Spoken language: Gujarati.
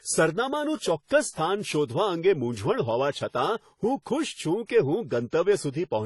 સરનામાનું ચોક્કસ સ્થાન શોધવા અંગે મૂંઝવણ હોવા છતાં, હું ખુશ છું કે હું ગંતવ્ય સુધી